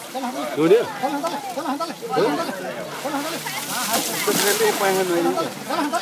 पेट